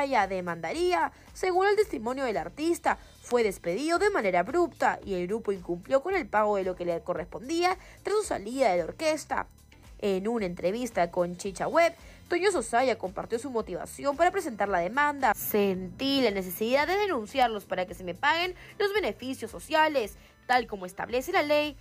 demandaría. Según el testimonio del artista, fue despedido de manera abrupta y el grupo incumplió con el pago de lo que le correspondía tras su salida de la orquesta. En una entrevista con Chicha Web, Toño Sosaya compartió su motivación para presentar la demanda. Sentí la necesidad de denunciarlos para que se me paguen los beneficios sociales. Tal como establece la ley,